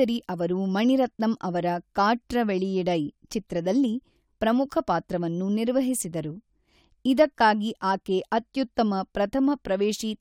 ಅವರು ಮಣಿರತ್ನಂ ಅವರ ಕಾಟ್ರ ವೆಳಿಯಿಡೈ ಚಿತ್ರದಲ್ಲಿ ಪ್ರಮುಖ ಪಾತ್ರವನ್ನು ನಿರ್ವಹಿಸಿದರು, ಇದಕ್ಕಾಗಿ ಆಕೆ ಅತ್ಯುತ್ತಮ ಪ್ರಥಮ ಪ್ರವೇಶಿ